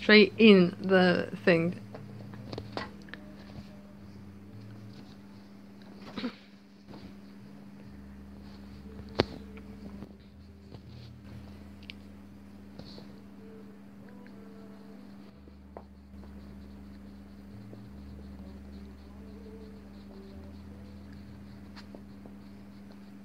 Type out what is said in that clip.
tree in the thing.